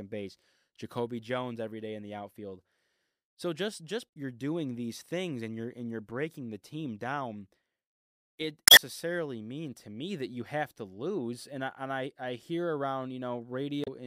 base, Jacoby Jones every day in the outfield. So just just you're doing these things and you're and you're breaking the team down, it necessarily mean to me that you have to lose. And I and I, I hear around you know radio and,